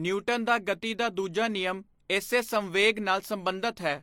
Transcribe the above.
Newton ਦਾ ਗਤੀ ਦਾ ਦੂਜਾ ਨਿਯਮ ਇਸੀ ਸੰਵੇਗ ਨਾਲ ਸਬੰਧਤ ਹੈ।